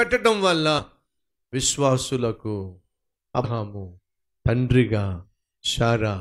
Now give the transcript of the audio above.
వల్ల విశ్వాసులకు అబ్రహాము తండ్రిగా శారా